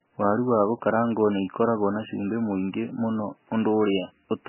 Waru wa gũkarangwo nĩ ikoragwo na cumbĩ mũingĩ mũno, ũndũ ũrĩa ũtarĩ